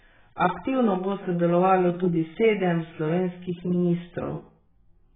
Aktivno bo sodelovalo tudi sedem slovenskih ministrov.